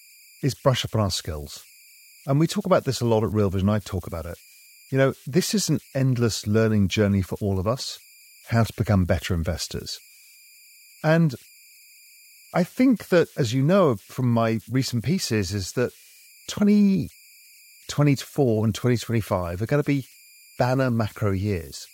is brush up on our skills. And we talk about this a lot at Real Vision. I talk about it. You know, this is an endless learning journey for all of us how to become better investors. And I think that, as you know from my recent pieces, is that 2024 and 2025 are going to be banner macro years.